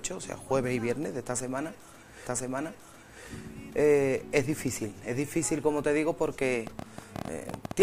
8, o sea, jueves y viernes de esta semana, eh, es difícil. Es difícil, como te digo, porque eh,